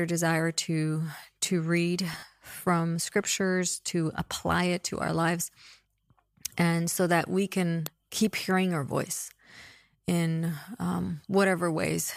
desire to to read from scriptures, to apply it to our lives, and so that we can keep hearing your voice in um, whatever ways